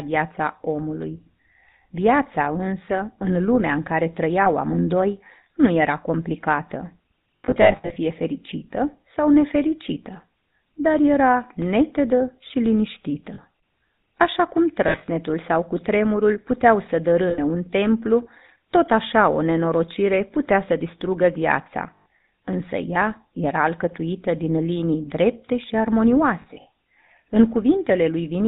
viața omului. Viața însă, în lumea în care trăiau amândoi, nu era complicată. Putea să fie fericită sau nefericită, dar era netedă și liniștită. Așa cum trăsnetul sau cu tremurul puteau să dărâme un templu, tot așa o nenorocire putea să distrugă viața. Însă ea era alcătuită din linii drepte și armonioase. În cuvintele lui